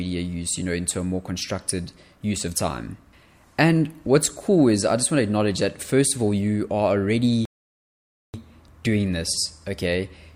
media use you know into a more constructed use of time and what's cool is I just want to acknowledge that first of all you are already doing this okay